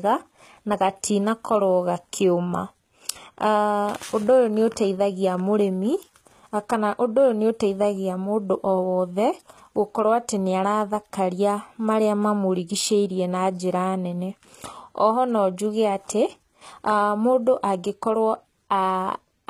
na gatinakorwo gakĩũma. Aa undũ ũyũ nĩ ũteithagia mũrĩmi kana ũndũ ũyũ nĩ ũteithagia mũndũ o wothe gũkorwo atĩ nĩ arathakaria marĩa mamũrigicĩirie na njĩra nene. Oho no njuge atĩ mũndũ angĩkorwo a